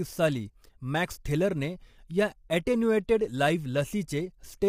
साली मॅक्स थेलरने या अटेन्युएटेड लाईव्ह लसीचे